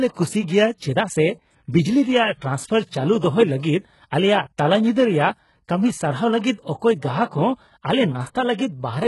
ᱠᱩᱥᱤ ᱜᱮᱭᱟ ᱪᱮᱫᱟᱜ ᱥᱮ ᱵᱤᱡᱽᱞᱤ ᱨᱮᱭᱟᱜ ᱴᱨᱟᱱᱥᱯᱷᱟᱨ ᱪᱟᱹᱞᱩ ᱫᱚᱦᱚᱭ ᱞᱟᱹᱜᱤᱫ ᱟᱞᱮᱭᱟᱜ ᱛᱟᱞᱟ ᱧᱤᱫᱟᱹ ᱨᱮᱭᱟᱜ ᱠᱟᱹᱢᱤ ᱥᱟᱨᱦᱟᱣ ᱞᱟᱹᱜᱤᱫ ᱚᱠᱚᱭ ᱜᱟᱦᱟᱠ ᱦᱚᱸ ᱟᱞᱮ ᱱᱟᱥᱛᱟ ᱞᱟᱹᱜᱤᱫ ᱵᱟᱦᱨᱮ